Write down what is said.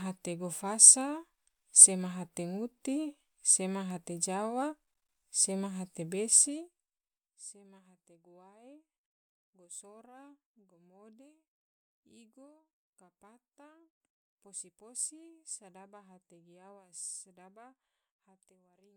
hate gofosa, sema hate nguti, sema hate jawa, sema hate besi, sema hate guwae, gosora, gomode, igo, katapang, posi posi, sedaba hate giawas, sedaba hate waringin.